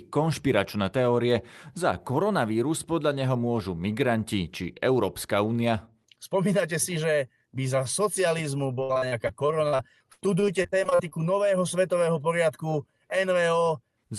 konšpiračné teórie. Za koronavírus podľa neho môžu migranti či Európska únia. Spomínate si, že by za socializmu bola nejaká korona. Študujte tematiku nového svetového poriadku, NVO, za